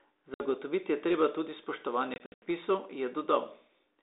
Zagotoviti je treba tudi spoštovanje predpisov, je dodal.